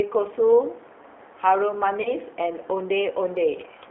Kosui Harum Manis and Ondeh Ondeh